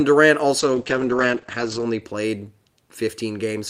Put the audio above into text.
Durant. Also, Kevin Durant has only played 15 games,